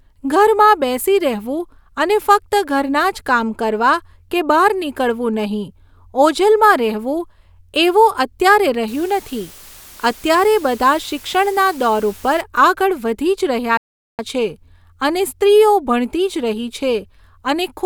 ઘરમાં બેસી રહેવું અને ફક્ત ઘરના જ કામ કરવા કે બહાર નીકળવું નહીં ઓજલમાં રહેવું એવું અત્યારે રહ્યું નથી. અત્યારે બધા શિક્ષણના દોર ઉપર આગળ વધી જ રહ્યા છે અને સ્ત્રીઓ ભણતી જ રહી છે અને